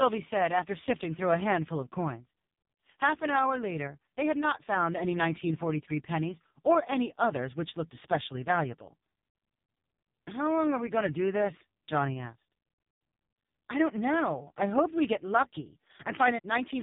Sylvie said after sifting through a handful of coins. Half an hour later, they had not found any 1943 pennies or any others which looked especially valuable. How long are we going to do this? Johnny asked. I don't know. I hope we get lucky and find a